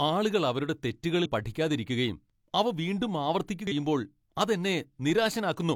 ആളുകൾ അവരുടെ തെറ്റുകളിൽ പഠിക്കാതിരിക്കുകയും അവ വീണ്ടും ആവർത്തിക്കുകയും ചെയ്യുമ്പോൾ അത് എന്നെ നിരാശനാക്കുന്നു.